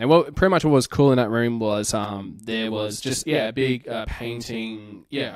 And what pretty much what was cool in that room was um, there was just yeah a big uh, painting yeah